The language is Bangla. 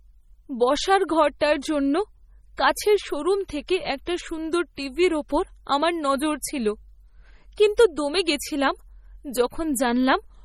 বসার ঘরটার জন্য কাছের শোরুম থেকে একটা সুন্দর টিভির ওপর আমার নজর ছিল, কিন্তু দমে গেছিলাম যখন জানলাম